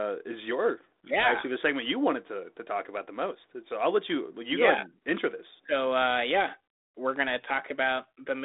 uh is your yeah actually the segment you wanted to to talk about the most. So I'll let you you yeah. go ahead and intro this. So uh yeah, we're gonna talk about the